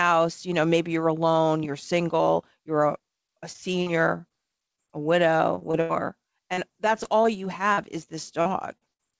house, you know, maybe you're alone, you're single, you're a, a senior, a widow, widower, and that's all you have is this dog